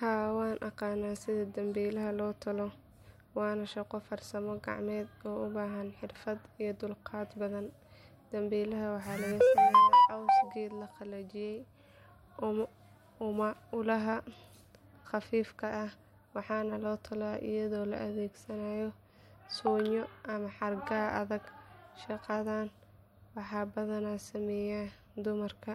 Haa waan aqaan sida dambiilaha loo tolo waana shaqo farsamo gacmeed oo u baahan xirfad iyo dulqaad badan dambiilaha waxaa laga sameeyaa caws geed la qalajiyay ama ulaha khafiifka ah waxaana la tolaa iyadoo la adeegsanayo suunyo ama xargaha adag shaqadan waxaa badanaa sameeya dumarka